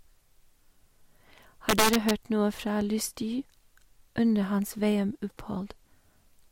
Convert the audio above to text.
- Har dere hørt noe fra Lustü under hans VM-opphold?